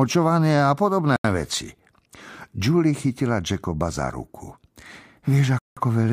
pomočovanie a podobné veci. Julie chytila Jacoba za ruku. Vieš, ako